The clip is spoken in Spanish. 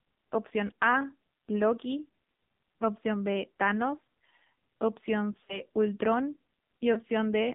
Opción A, Loki. Opción B, Thanos. Opción C, Ultron. Y opción D,